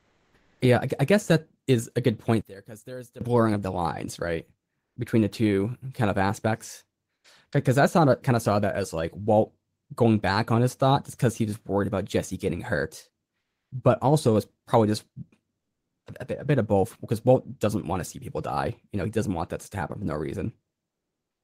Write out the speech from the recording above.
Yeah, I, I guess that is a good point there because there is the blurring of the lines, right, between the two kind of aspects. Because I saw kind of saw that as like Walt going back on his thought just because he was worried about Jesse getting hurt, but also it's probably just a bit, a bit of both because Walt doesn't want to see people die. You know, he doesn't want that to happen for no reason.